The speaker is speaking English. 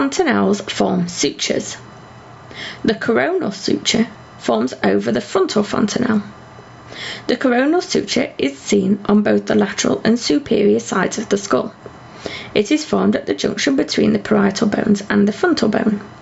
fontanelles form sutures. The coronal suture forms over the frontal fontanelle. The coronal suture is seen on both the lateral and superior sides of the skull. It is formed at the junction between the parietal bones and the frontal bone.